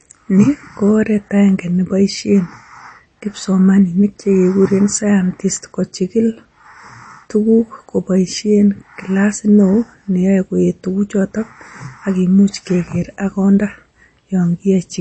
Ni ko oret agenge neboishen kipsomaninik chekeguren scientists kochigil tuguk koboishen kilasit neo neyoe koet tuguchoto ak kimuch keger ak konda yon kiyoe